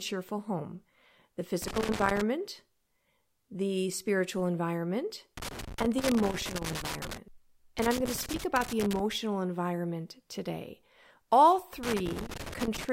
cheerful home the physical environment, the spiritual environment, and the emotional environment. And I'm going to speak about the emotional environment today all three